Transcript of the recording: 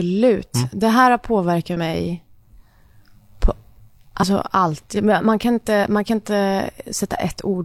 absolut. Mm. Det här har påverkat mig på alltså allt. Man kan, inte, man kan inte sätta ett ord